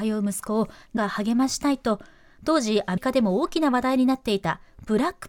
う息子をか励ましたいと、当時アカでも大きな話題になっていたブラック